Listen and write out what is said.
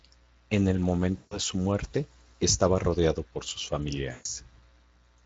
En el momento su muerte, estaba rodeado por sus familiares.